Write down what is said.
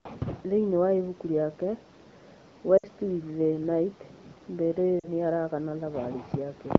Thĩinĩ wa ibuku rĩake, West with the Night, Beryl nĩ aaragana thabarĩ ciake.